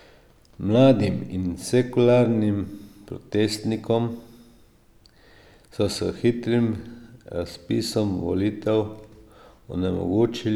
Mladim in sekularnim protestnikom so s hitrim razpisom volitev onemogočili,